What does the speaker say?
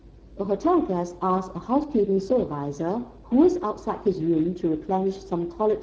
a hotel guest asked a housekeeping supervisor who was outside his room to replenish some